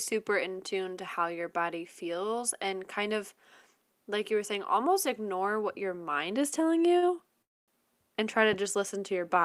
super in tune to how your body feels and kind of like you were saying almost ignore what your mind is telling you and try to just listen to your